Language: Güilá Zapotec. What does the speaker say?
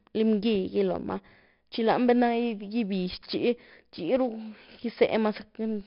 limgí gí lomaa chi lan bana ibiz chi-chiru gizemaa